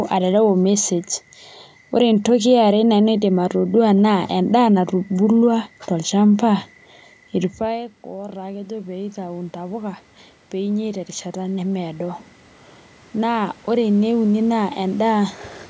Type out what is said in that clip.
aterewa ormesej ore entoki e are naidim atodua Nanu naa endaa natubulua tolchamba, irpaek otaa kejo pee itau intapuka pee enyai terrishata nemeedo naa ore ene uni naa endaa